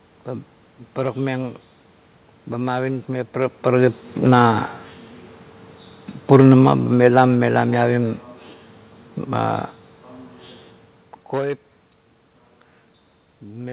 ga parakmeng ba ma pinis na eng parakip na puranama mela ba mela maivim koip mela